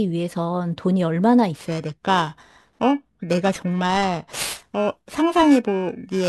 위해선 돈이 얼마나 있어야 될까? 어? 내가 정말, 어, 상상해보기에